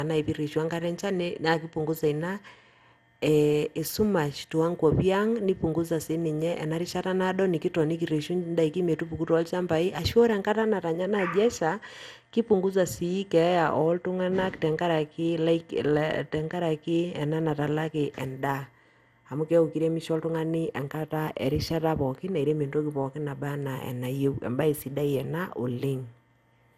peireshu enkare enchan naa keipunguza ina e eshumash toonkuapi ang neipunguza sii ninye toonkuapi ang ena rishata naado nikireshu indaikin metupuku tolchambai ashua ore enkata natanya naaji esha naa keipunguza sii keeya ooltung'anak tenkaraki ena natalaki endaaa neeku keiremisho oltung'ani enkata pookin enabanaa enayieu embae sidai ena oleng.